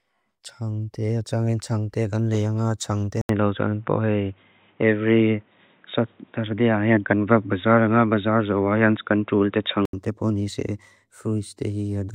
txánté, atá ángén txánté kan léi ángá txánté niláu tóntu pó hé. Every satárdi ángá kan vák bazár ángá, bazár záu ángá yáns kan txúl te txánté pónísé, fruits te hí ádáng,